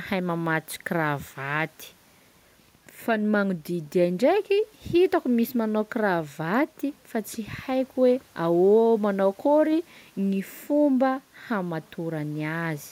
mahay mamatotsy kravaty, fa ny magnodidy ahy ndraiky hitako misy manao kravaty fa tsy haiko hoe ahoa- manao akôry gny fomba hamatorany azy.